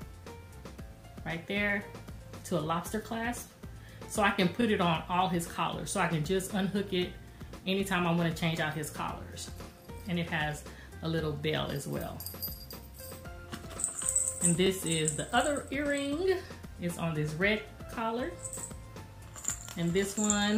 right there to a lobster clasp. So I can put it on all his collars. So I can just unhook it anytime I wanna change out his collars. And it has a little bell as well. And this is the other earring. It's on this red collar. And this one,